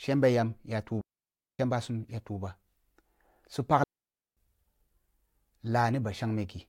shembe yam ya tu shemba sum ya tu ba su pagla la ni ɓa shangme ghi